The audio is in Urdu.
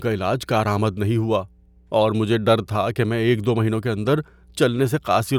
کا علاج کار آمد نہیں ہوا اور مجھے ڈر تھا کہ میں ایک دو مہینوں کے اندر چلنے سے قاصر